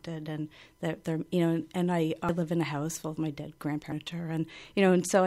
haunted and that they're, you know and I live in a house full of my dead grandparents' furniture and you know and so